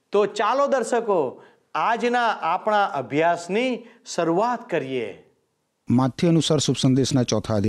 તો ચાલો દર્શકો આજના આપણા અભ્યાસની શરૂઆત કરીએ માથ્ય અનુસાર શુભ સંદેશના ચોથા